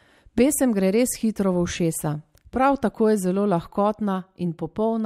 Pesem gre res hitro v ušesa, prav tako je zelo lahkotna in popolna